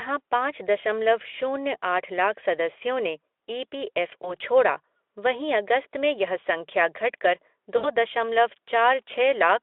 जहाँ पाँच दशमलव शून्य आठ लाख सदस्यों ने ई पी एफ़ छोड़ा वहीं अगस्त में यह संख्या घटकर दशमलव चार छः लाख